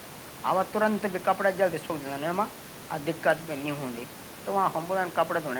टिकट